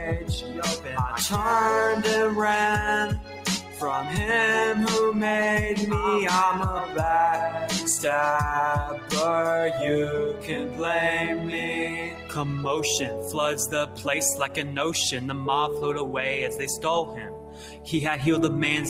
cage. Opened I my turned cage. and ran from him who made me, I'm a backstabber, you can blame me. Commotion floods the place like an ocean, the mob flowed away as they stole him. He had healed the man's